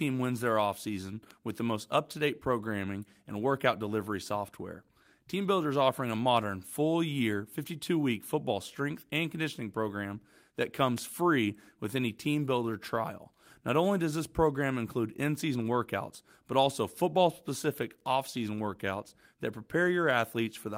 team wins their offseason with the most up to date programming and workout delivery software. TeamBuildr is offering a modern, full year, 52 week football strength and conditioning program that comes free with any TeamBuildr trial. Not only does this program include in season workouts, but also football specific off season workouts that prepare your athletes for the